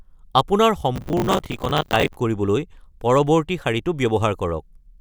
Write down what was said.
আপোনাৰ সম্পূৰ্ণ ঠিকনা টাইপ কৰিবলৈ পৰৱৰ্তী শাৰীটো ব্যৱহাৰ কৰক।